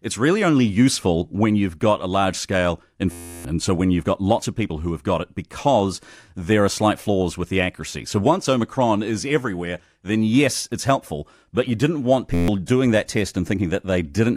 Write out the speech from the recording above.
it's really only useful when you've got a large scale infection. And so when you've got lots of people who have got it because there are slight flaws with the accuracy. So once Omicron is everywhere, then yes, it's helpful. But you didn't want people doing that test and thinking that they didn't